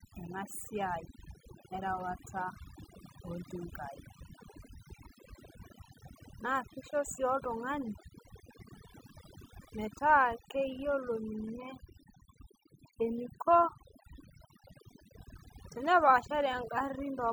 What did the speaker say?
ena siai erewata oltinkai naa kisho sii oltung'ani metaa keyiolo ninye eniko tenepashare ingarrin